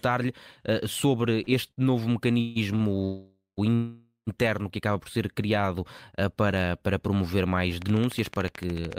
uh, sobre este novo mecanismo interno que acaba por ser criado uh, para, para promover mais denúncias, para que possam continuar,